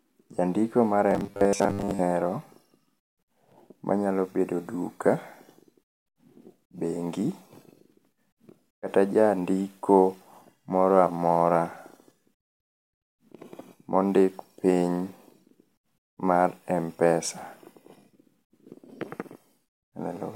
Jandiko mar m-pesa mihero manyalo bedo duka, bengi kata jandiko moro amora mondik piny mar m-pesa.